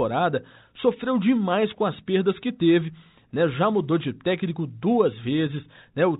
temporada sofreu demais com as perdas que teve né, já mudou de técnico duas vezes, né, o